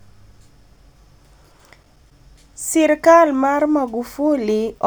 sirikal mar Magufuli